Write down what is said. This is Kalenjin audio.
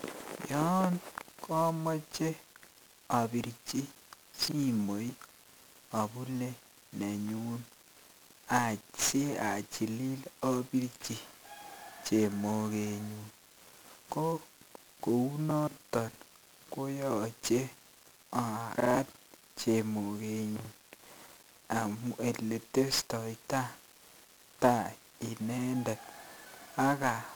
Yoon komoche obirchi simoit abule nenyun asii achilil obirchi chemokenyun ko kounoton koyoche akaat chemokenyun eletestoitai tai inendet ak